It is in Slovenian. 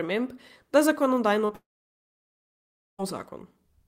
sprememb, da zakonodajnopravna nov zakon.